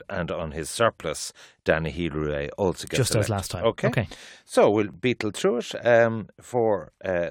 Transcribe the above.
and on his surplus, Danny Healy-Rae also gets Just elected. as last time. Okay. okay. So we'll beetle through it. Um, for uh,